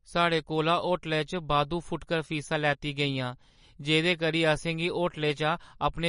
साढ़े कोला होटलै च बाद्धू फुटकर फीसा लैतियां गेइयां, जेह्दे करी असें गी होटलें चा अपने